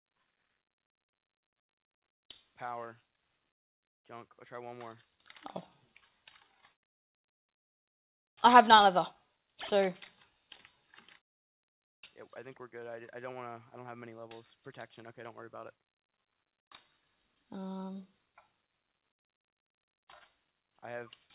Power. Junk. I'll try one more. Oh. I have none leather. So it, I think we're good. I, I don't want to. I don't have many levels. Protection. Okay, don't worry about it. Um. I have